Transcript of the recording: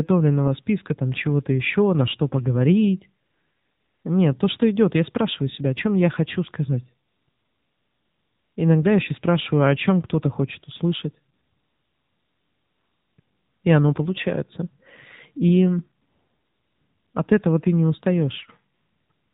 заготовленного списка там чего-то еще, на что поговорить. Нет, то, что идет, я спрашиваю себя, о чем я хочу сказать. Иногда я еще спрашиваю, о чем кто-то хочет услышать. И оно получается. И от этого ты не устаешь.